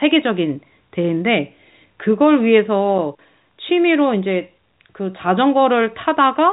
세계적인 대회인데, 그걸 위해서 취미로 이제 그 자전거를 타다가